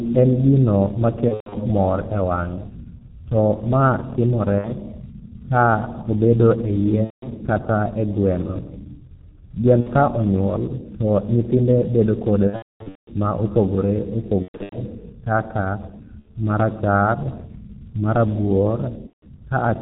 en gino makelo mor e wang' to ma timore ka obedo e yien kata e gweno. Gweno ka onyuol to nyithinde bedo kod rangi ma opogore opogore kaka marachar, marabuor